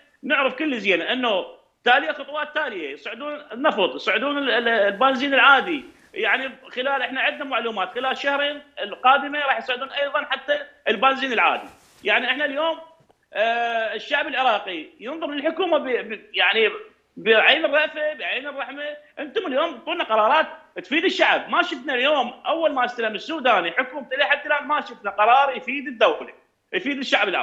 نعرف كل زين انه تاليه خطوات تاليه يصعدون النفط يصعدون البنزين العادي يعني خلال احنا عندنا معلومات خلال شهرين القادمه راح يصعدون ايضا حتى البنزين العادي يعني احنا اليوم آه، الشعب العراقي ينظر للحكومه يعني بعين الرأفة بعين الرحمة أنتم اليوم تعطونا قرارات تفيد الشعب ما شفنا اليوم أول ما استلم السوداني حكم إلى حتى الآن ما شفنا قرار يفيد الدولة يفيد الشعب